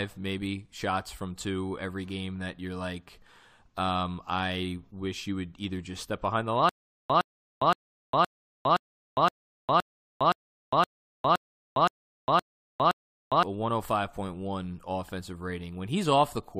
maybe shots from 2 every game that you're like um, I wish you would either just step behind the line a 105.1 offensive rating. When he's off the